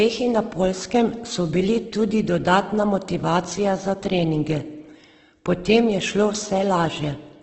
na Poljskem so bili tudi dodatna motivacija za treninge: "Potem je šlo vse lažje.